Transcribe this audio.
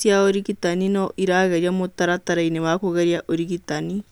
cia ũrigitani no iragerio mũtaratara-inĩ wa kũgeria ũrigitani.